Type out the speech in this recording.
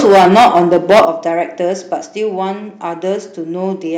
who are not on the board of directors but still want others to know they